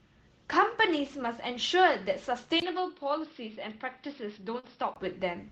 companies must ensure that sustainable policies and practices don't stop with them